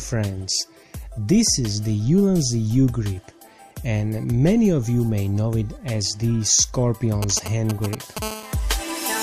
friends, this is the Ulanzi U grip and many of you may know it as the Scorpion's hand grip.